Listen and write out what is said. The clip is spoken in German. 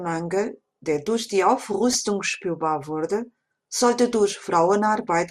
der durch die Aufrüstung spürbar wurde, sollte durch Frauenarbeit